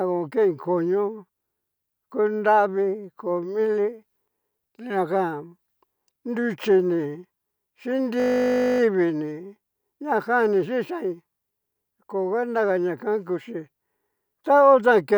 konkei koño, ku nravi ko mili najan nruchini xin nrivii ni ñajan ni yixain koña naga ña jan kuchí ta ho tan